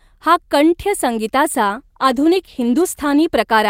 हा कंठ्य संगीताचा आधुनिक हिंदुस्थानी प्रकार